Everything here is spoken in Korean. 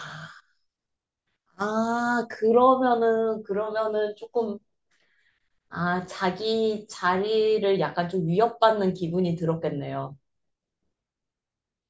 아, 그러면은, 그러면은 조금, 아, 자기 자리를 약간 좀 위협받는 기분이 들었겠네요.